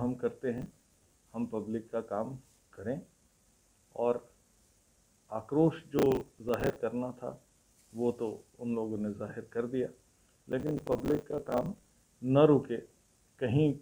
हम करते हैं हम पब्लिक का काम करें और आक्रोश जो जाहिर करना था वो तो उन लोगों ने जाहिर कर दिया लेकिन पब्लिक का काम न रुके कहीं